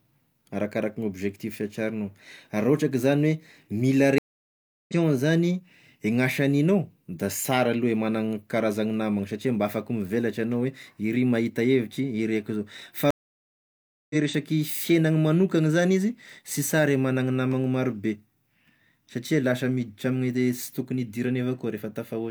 arakaraky objectif tratrarinao, raha ohatry ka zany hoe mila relation zany e gn'asaninao, da sara lo i magnany i karazany namagny, satria mba afaky mivelatra anao, hoe iry mahita hevitry, iry a koa zao, fa raha resaky fiaignany magnokany zany izy, sy sara i mana an'i namagny marobe satria lasa miditra ame sy tokony hidirany avao koa refa tafahoatra